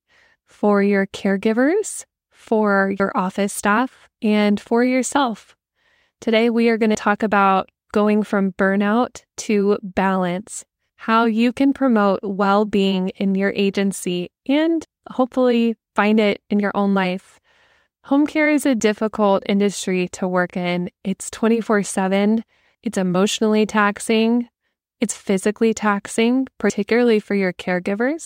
for your caregivers, for your office staff, and for yourself. Today, we are going to talk about going from burnout to balance, how you can promote well being in your agency and hopefully find it in your own life. Home care is a difficult industry to work in, it's 24 7. It's emotionally taxing. It's physically taxing, particularly for your caregivers,